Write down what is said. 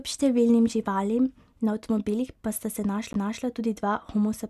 številnim živalim na avtomobilih pa sta se našla tudi dva homo